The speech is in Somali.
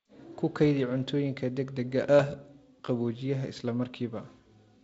Ku kaydi cuntooyinka degdega ah qaboojiyaha isla markiiba.